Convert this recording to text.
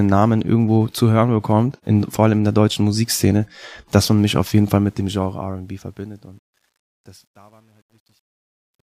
Namen irgendwo zu hören bekommt, in, vor allem in der deutschen Musikszene, dass man mich auf jeden Fall mit dem Genre R&B verbindet und das, da war mir halt wichtig, zu